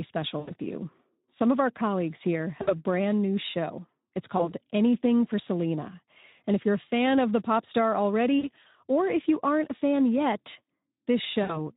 special with you. Some of our colleagues here a brand new show. It's called Anything for Selena. And if you're a fan of the pop star already, or if you aren't a fan yet, this show